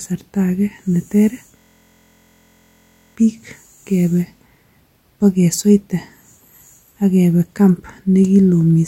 kasarta age ne ter biik, keebe kibakesweite kebe camp ne kiloo